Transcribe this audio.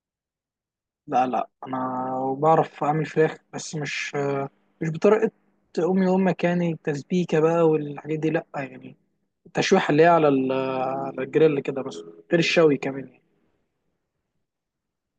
لا لا انا وبعرف اعمل فراخ بس مش مش بطريقه امي وامك يعني تسبيكه بقى والحاجات دي لا يعني تشويحه اللي هي على ال- على الجريل كده بس غير الشوي كمان يعني.